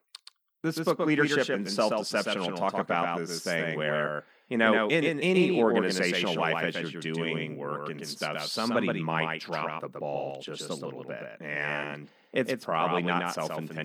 this book, Leadership and Self Deception, will talk about this thing where you know, in any organizational life, as you're doing work and stuff, somebody might drop the ball just a little bit. And it's probably not self